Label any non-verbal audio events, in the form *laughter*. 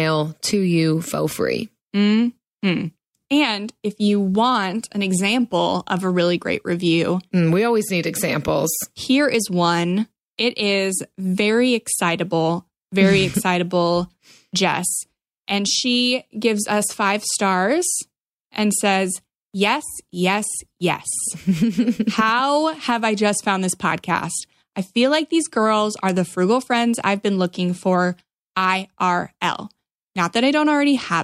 mail to you for free. Mm-hmm. And if you want an example of a really great review, mm, we always need examples. Here is one. It is very excitable, very *laughs* excitable Jess. And she gives us five stars and says, Yes, yes, yes. *laughs* How have I just found this podcast? I feel like these girls are the frugal friends I've been looking for, IRL. Not that I don't already have